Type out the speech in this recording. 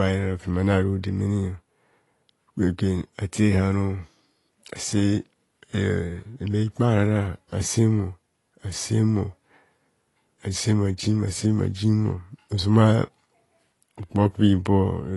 ayina ro fem ani harodemene ateyano ase reme rikpe aharara, asemo asemo asem ajim asem ajim ozoma okpoho oku bhibo